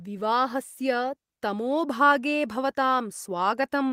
विवाहस्य तमोभागे भवतां स्वागतम्